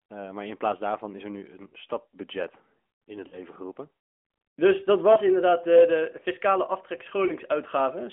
maar in plaats daarvan is er nu een stapbudget in het leven geroepen. Dus dat was inderdaad de, de fiscale aftrekscholingsuitgave,